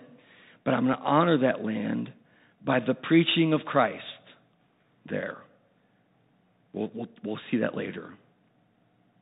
but I'm going to honor that land by the preaching of Christ there. We'll, we'll, we'll see that later.